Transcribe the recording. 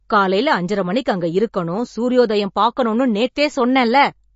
காலையில அஞ்சரை மணிக்கு அங்க இருக்கணும், சூரியோதயம் பாக்கணும்னு நேத்தே சொன்னேன்ல?!!!